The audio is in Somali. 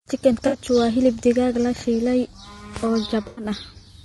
Chicken katsu waa hilib digaag la shiilay oo Jabbaan ah.